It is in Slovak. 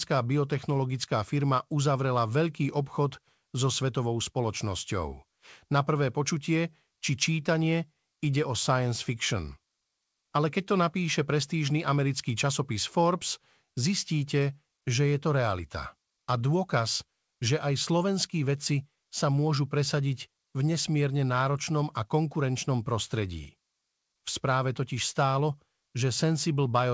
biotechnologická firma uzavrela veľký obchod so svetovou spoločnosťou. Na prvé počutie či čítanie ide o science fiction. Ale keď to napíše prestížny americký časopis Forbes, zistíte, že je to realita. A dôkaz, že aj slovenskí vedci sa môžu presadiť v nesmierne náročnom a konkurenčnom prostredí. V správe totiž stálo, že Sensible